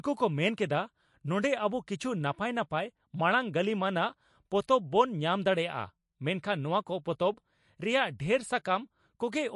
ᱩᱱᱠᱩ ᱠᱚ ᱢᱮᱱ ᱠᱮᱫᱟ, ᱱᱚᱰᱮᱸ ᱟᱵᱚ ᱠᱤᱪᱷᱩ ᱱᱟᱯᱟᱭ ᱱᱟᱯᱟᱭ ᱢᱟᱲᱟᱝ ᱜᱟᱹᱞᱤᱢᱟᱱᱟᱜ ᱯᱚᱛᱚᱵ ᱵᱚᱱ ᱧᱟᱢ ᱫᱟᱲᱮᱭᱟᱜᱼᱟ ᱢᱮᱱᱠᱷᱟᱱ ᱱᱚᱶᱟ ᱠᱚ ᱯᱚᱛᱚᱵ ᱨᱮᱭᱟᱜ ᱰᱷᱮᱨ ᱥᱟᱠᱟᱢ ᱠᱚᱜᱮ